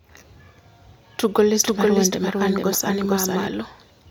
tugo list mar wende ma an go sani ma a malo